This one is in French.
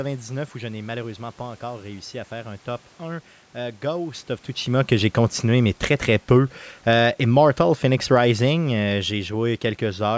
99 où je n'ai malheureusement pas encore réussi à faire un top 1. Euh, Ghost of Tsushima que j'ai continué mais très très peu. Immortal Phoenix Rising, j'ai joué quelques heures